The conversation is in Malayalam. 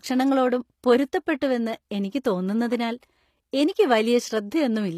ഭക്ഷണങ്ങളോടും പൊരുത്തപ്പെട്ടുവെന്ന് എനിക്ക് തോന്നുന്നതിനാൽ എനിക്ക് വലിയ ശ്രദ്ധ ഒന്നും ഇല്ല.